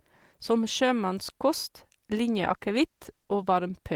Som sjømannskost, linjeakevitt og varm